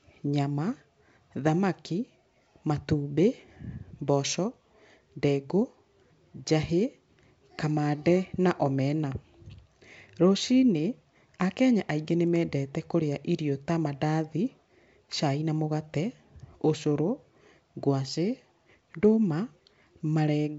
thamaki, matumbĩ, mboco, ndengũ, njahĩ, kamande na omena. Rũcinĩ akenya aingĩ nĩ mendete kũrĩa irio ta mandathi cai na mũgate, ũcũrũ, ngwacĩ, ndũma marenge